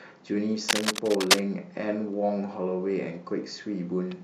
Junie Sng Poh Leng Anne Wong Holloway and Kuik Swee Boon